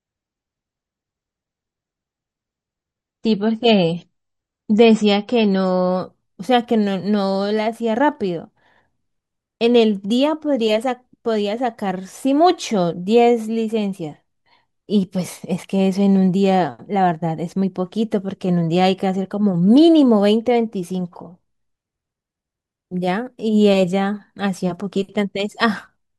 Sí, porque decía que no, o sea, que no, no la hacía rápido. En el día podría, sa- podía sacar, sí mucho, 10 licencias. Y pues es que eso en un día, la verdad, es muy poquito porque en un día hay que hacer como mínimo veinte veinticinco ¿ya? Y ella hacía poquito, entonces, ah,